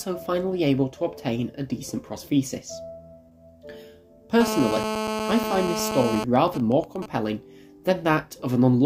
finally able to obtain a decent prosthesis. Personally, I find this story rather more compelling than that of an unlucky